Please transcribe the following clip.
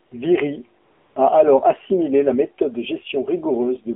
Viry a alors assimilé la méthode de gestion rigoureuse de